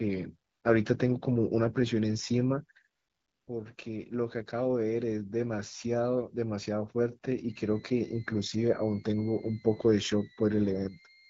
que ahorita tengo como una presión encima porque lo que acabo de ver es demasiado, demasiado fuerte y creo que inclusive aún tengo un poco de shock por el evento.